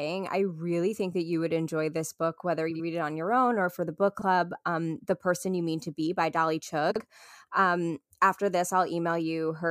saying, I really think that you would enjoy this book, whether you read it on your own or for the book club, um, The Person You Mean to Be by Dolly Chugh. Um, after this, I'll email you her